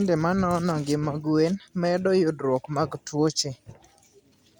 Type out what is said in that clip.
manono ngima gwen medo yudruok mag tuoche